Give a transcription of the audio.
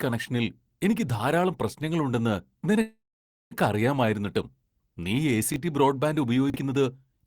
കണക്ഷനിൽ എനിക്ക് ധാരാളം പ്രശ്നങ്ങളുണ്ടെന്ന് നിനക്ക് അറിയാമായിരുന്നിട്ടും നീ എ.സി .ടി .ബ്രോഡ്ബാൻഡ് ഉപയോഗിക്കുന്നത്